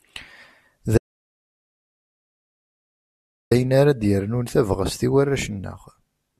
D ayen ara d-yernun tabɣest i warrac-nneɣ.